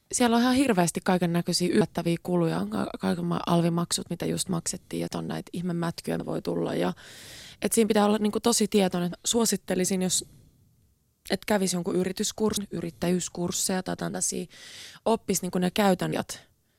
siellä on ihan hirveästi kaiken näköisiä yllättäviä kuluja, on kaiken alvimaksut, mitä just maksettiin ja sitten on näitä ihmemätkyjä, mitä voi tulla. Ja, et siinä pitää olla niinku tosi tietoinen, että suosittelisin, jos et kävisi jonkun yrityskurssin, yrittäjyyskursseja tai jotain tällaisia, oppisi niinku ne käytännön asiat